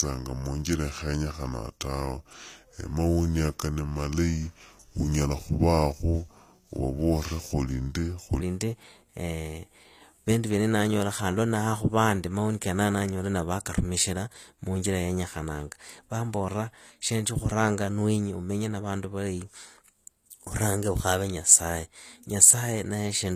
muunjira ikhenyekhanaa tawe, maoniaka ni malahi, unyala khuvahakhu uvavole kholi ndi kholi ndi. vindu vyenivi ndanyola khandi lwa ndahakhu vandi maoni kenaka ndanyola vaakarumikhila munjira yenyekhananga. Vambora shindu shya khuranga ni wenyi umenye na vandu vulahi urange ukhave nyasaye. Nyasaye naye shindu